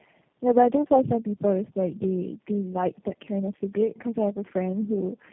ya but I think for some people is like they they like that kind of physic cause I have a friend who